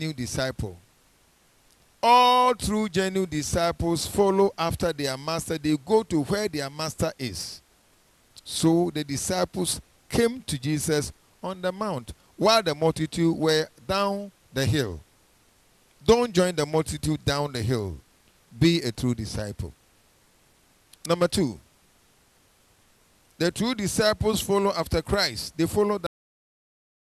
disciple. All true genuine disciples follow after their master, they go to where their master is. So the disciples came to Jesus on the mount while the multitude were down the hill. Don't join the multitude down the hill. Be a true disciple. Number two, the true disciples follow after Christ, they followed